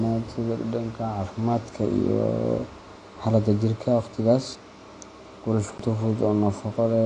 arrimood sida dhadhanka, caafimaadka, iyo xaaladda jirka waqtigaas. Boorashku cunto fudud oo nafaqo leh,